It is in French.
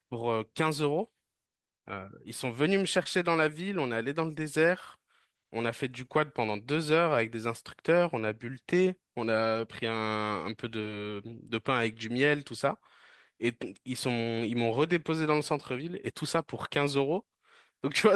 pour euh, 15 euros. Euh, ils sont venus me chercher dans la ville, on est allé dans le désert, on a fait du quad pendant deux heures avec des instructeurs, on a bu le thé, on a pris un, un peu de, de pain avec du miel, tout ça. Et t- ils sont, ils m'ont redéposé dans le centre-ville et tout ça pour 15 euros. Donc tu vois,